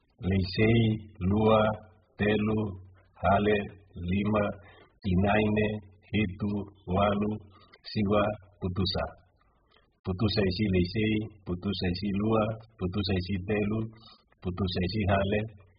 Leisei, lua, telu, hale, lima, tinaine, hitu, walu, siwa, putusa. Putusaisi laise, putusaisi lua, putusaisi telu, putusaisi hale,